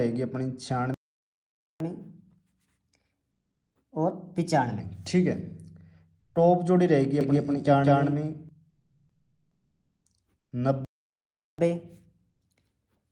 रहेगी अपनी छियानवे और पचानवे ठीक है टॉप जोड़ी रहेगी अपनी इक्यानवे नब्बे